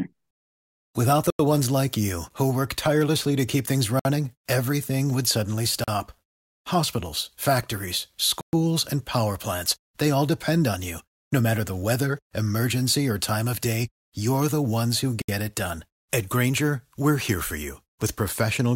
Without the ones like you, who work tirelessly to keep things running, everything would suddenly stop. Hospitals, factories, schools, and power plants, they all depend on you. No matter the weather, emergency, or time of day, you're the ones who get it done. At Grainger, we're here for you with professional